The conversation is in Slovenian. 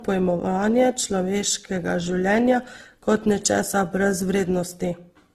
pojmovanje človeškega življenja kot nečesa brez vrednosti.